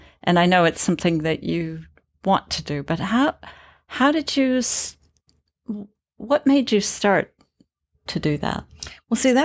And I know it's something that you want to do, but how, how did you, what made you start to do that? Well, see, that's